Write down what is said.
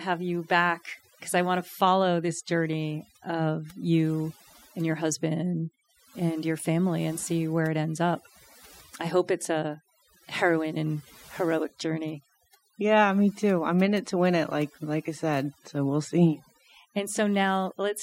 to have you back because I want to follow this journey of you and your husband and your family and see where it ends up. I hope it's a heroine and heroic journey. Yeah, me too. I'm in it to win it, like like I said. So we'll see. And so now let's